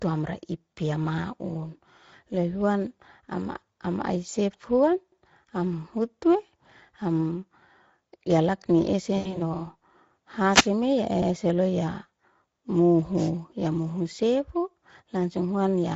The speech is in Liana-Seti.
amra ipya maun. Loy huan ama am ai sef huan am hutwe, am yalakni esenino hakeme ya ese loy ya muhu, ya muu sefu langsung huanni ya